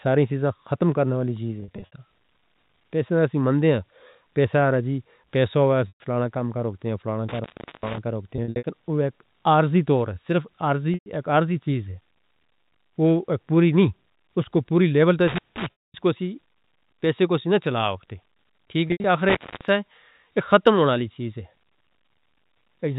ساری فضا ختم کرنے والی چیز ہے پیسہ۔ پیسے سے ہم مان دے ہیں۔ پیسہ آ رہا ہے جی، پیسہ ہوتا ہے، فلاں کام کروکتے ہیں، فلاں کام کروکتے ہیں، لیکن وہ ایک عارضی طور ہے، صرف عارضی چیز ہے، وہ ایک پوری نہیں۔ اس کو پوری لیول تک چیز کو ہم پیسے کو بھی نہ چلا آتے ہیں۔ ٹھیک ہے جی، آخر پیسہ ہے، ایک ختم ہونے والی چیز ہے۔